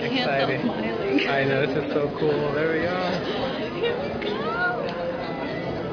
can't Exciting. stop smiling. I know, this is so cool. There we are. Here we go.